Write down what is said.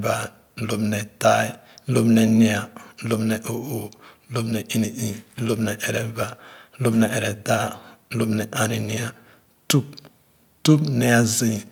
lõp nee taa, lõp ne nua, lõp ne o'oo, lõp ne uno-ii lõp ne ereba, lõp ne eretaa, lõp ne ani nia, tup, tup ne a zii,